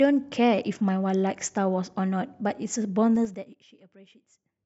don't care if my wife likes Star Wars or not but it's a bonus that she appreciates